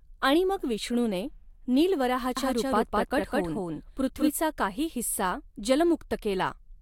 आणि मग विष्णूने नील वराहाच्या रूपात प्रकट होऊन पृथ्वीचा काही हिस्सा जलमुक्त केला.